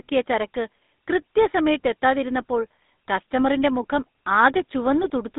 മുടക്കിയ ചരക്ക് കൃത്യസമയത്ത് എത്താതിരുന്നപ്പോൾ കസ്റ്റമറിന്‍റെ മുഖം ആകെ ചുവന്നു തുടുത്തു